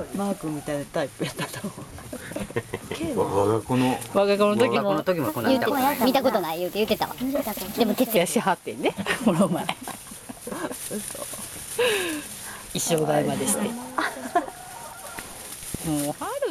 マークみたいなタイプやったと思う 我が子の我が子の時もの時もこんな見たことない見たことない言うて言ってたわ濡れた子でも徹夜しはってんねこの前嘘一生涯までして。もう春。